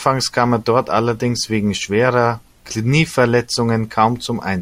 Anfangs kam er dort allerdings wegen schwerer Knieverletzungen kaum zum